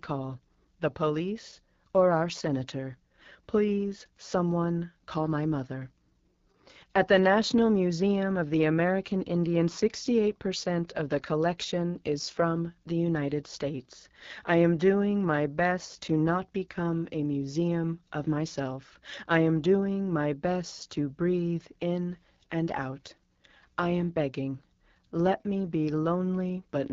call? The police or our senator? Please, someone, call my mother. At the National Museum of the American Indian, 68% of the collection is from the United States. I am doing my best to not become a museum of myself. I am doing my best to breathe in and out. I am begging. Let me be lonely but